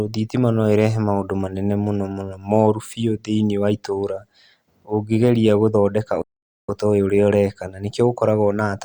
thitima no ĩrehe maũndũ manene mũnomũno moru biũ thĩinĩ wa itũra ũngĩgeria gũthondeka ũtoĩĩ ũrĩa ũreka. Na nĩkĩo gũkoragwo na